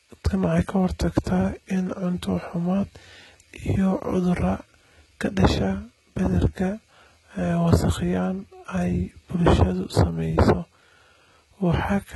kahortagta in cunta humad iyo cudura kadasha badarka wasaq ay sameyso waxay